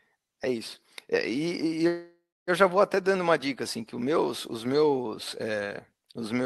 É isso. É, e, e, eu já vou até dando uma dica, assim, que meus, os meus. É, os